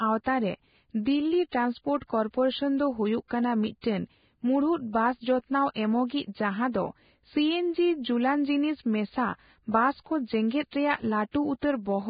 ᱟᱣᱛᱟᱨᱮ ᱫᱤᱞᱞᱤ ᱴᱨᱟᱱᱥᱯᱳᱴ ᱠᱚᱨᱯᱳᱨᱮᱥᱚᱢ ᱫᱚ ᱦᱩᱭᱩᱜ ᱠᱟᱱᱟ ᱢᱤᱫᱴᱮᱱ ᱢᱩᱲᱩᱫ ᱵᱟᱥ ᱡᱚᱛᱱᱟᱣ ᱮᱢᱚᱜᱤᱡ ᱡᱟᱦᱟᱸ ᱫᱚ ᱥᱤ ᱮᱱ ᱡᱤᱼ ᱡᱩᱞᱟᱱᱡᱤᱱᱤᱥ ᱢᱮᱥᱟ ᱵᱟᱥᱠᱚ ᱡᱮᱜᱮᱫ ᱨᱮᱭᱟᱜ ᱞᱟᱹᱴᱩ ᱩᱛᱟᱹᱨ ᱵᱚᱦᱚᱨ